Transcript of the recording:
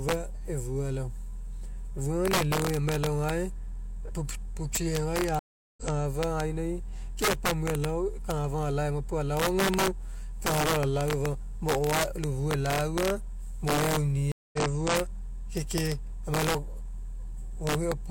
efua laoma. Efua aga lau e'eleuai amai alao gae pupu puksy egai afa gainai ke apamue alao kagafa gala'a eoma puo alao ago mo kagafa alaua efua mo a ela'aua mo eaunia efua ke amai alao